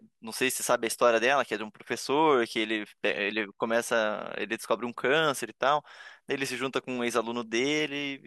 não sei se você sabe a história dela, que é de um professor, que ele, ele começa, ele descobre um câncer e tal, daí ele se junta com um ex-aluno dele